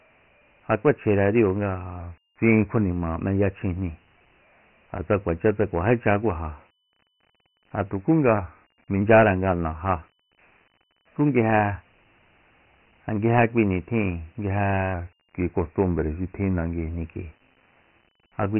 ja k'uechjire diu nga tsi'in kjuanima m'e yachjin ja tsa kuacha tsa kuajícha ja- ja tukunga minchyare ngana ja ku nguije ja nguije kui nitjin nguije kui costumbre xi tjin nanguijni k'ui ja